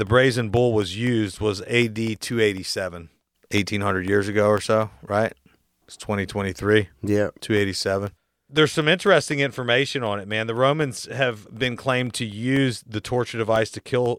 the Brazen Bull was used was AD 287, 1800 years ago or so, right? It's 2023. Yeah. 287 there's some interesting information on it, man. The Romans have been claimed to use the torture device to kill